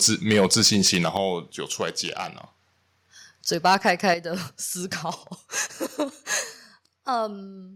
自没有自信心，然后就出来接案呢？嘴巴开开的思考，嗯，